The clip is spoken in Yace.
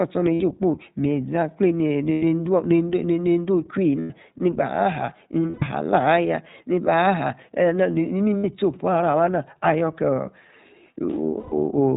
ostornejie okpo. ni-zaklie. ne-endo. ochui. ena-na aha. ahah. alayaa. ibi ahaa. ni-mimmer. elite opua. ara-wana ayor ke. o.